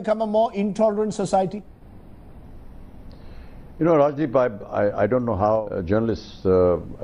become a more intolerant society? You know, Rajdeep, I, I, I don't know how uh, journalists uh,